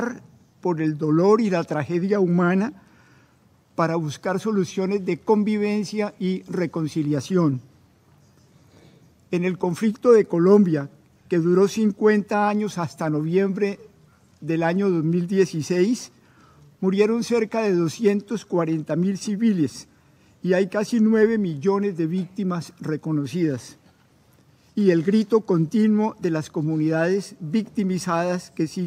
por el dolor y la tragedia humana para buscar soluciones de convivencia y reconciliación. En el conflicto de Colombia, que duró 50 años hasta noviembre del año 2016, murieron cerca de 240 mil civiles, y hay casi nueve millones de víctimas reconocidas y el grito continuo de las comunidades victimizadas que sigue